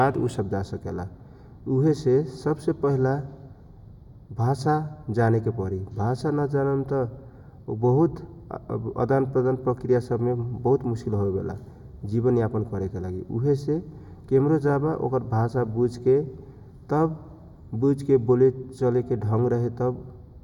वाद ऊ सब जा सकेला उहे से सबसे पहिला भाषा जाने के परी । भाष नजन्नालासे त बहुत आदन प्रदान प्रकृया सब मे बहुत मुस्किल होवेला जिवन यापन करेके लागि उहे से केमरो जाबा ओकर भाषा बुझके तब बुझके बोली चल्ली के ढङ्ग रहे तब